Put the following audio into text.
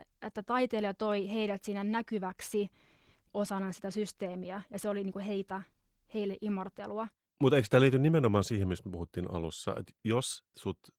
että taiteilija toi heidät siinä näkyväksi osana sitä systeemiä, ja se oli niin heitä, heille imartelua. Mutta eikö tämä liity nimenomaan siihen, mistä puhuttiin alussa, että jos sut